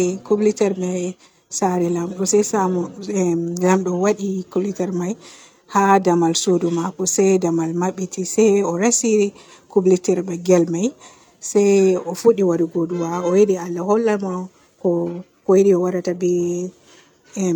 kublitir may saare laamɗo haa damal suudu maako se dammal mabbiti se o resi kublitirgel may se o fuɗɗi waadugo du'a o yiɗi Allah holla mo ko ko o yiɗi o waadata be be emm